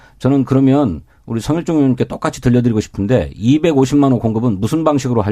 저는 그러면 우리 성일종 의원님께 똑같이 들려드리고 싶은데 250만 원 공급은 무슨 방식으로